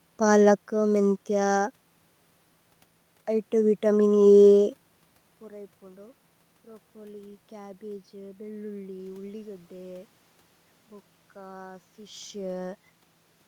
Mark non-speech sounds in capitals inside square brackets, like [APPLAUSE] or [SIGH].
പലക്കു മേന്ഥ്യ। [HESITATION] ഐതു വിതമിനേ അ പുരൈപുന്ദു। ഭ്രോച്ചോലി ചബ്ബഗേ, ബേല്ലുല്ലി, ഉന്ജിഗദ്ദേ। ഭുക്ക ഫിശ്